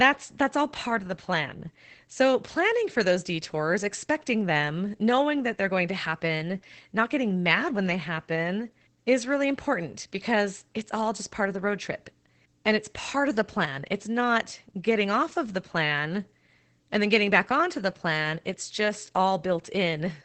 that's that's all part of the plan. So planning for those detours, expecting them, knowing that they're going to happen, not getting mad when they happen is really important because it's all just part of the road trip. And it's part of the plan. It's not getting off of the plan and then getting back onto the plan, it's just all built in